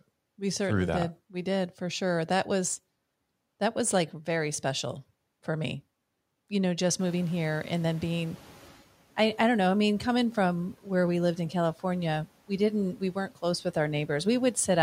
we certainly did. We did for sure. That was that was like very special for me. You know, just moving here and then being I, I don't know. I mean, coming from where we lived in California, we didn't we weren't close with our neighbors. We would sit